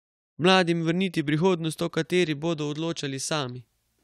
Mladim vrniti prihodnost, o kateri bodo odločali sami.